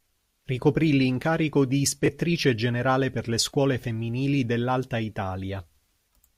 Ricoprì l’incarico di Ispettrice Generale per le scuole femminili dell'Alta Italia.